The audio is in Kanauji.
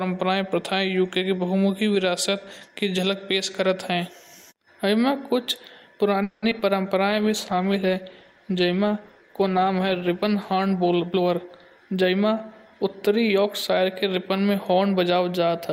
परंपरायें प्रथायें यूके के मुख्य विरासत की झलक पेश करत है। जै मा कुछ पुरानी परंपरायें भी शामिल है। जै मा को नाम है रिबेन हार्द बॉन्पलोवर। जै मा उत्तरी रोक सैवा हॉर्न बजाय जात